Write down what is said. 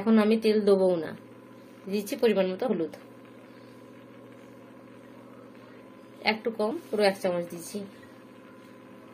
এখন আমি তেল দেবও না দিচ্ছি পরিমাণ মতো হলুদ একটু কম পুরো এক চামচ দিচ্ছি